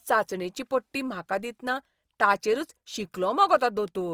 चांचणेची पट्टी म्हाका दितना ताचेरूच शिंकलो मुगो तो दोतोर!